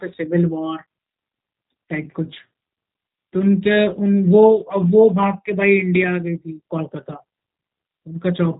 पे civil war type कुछ तो उनके उन वो अब वो भाग के भाई इंडिया आ गई थी कोलकाता उनका चौपर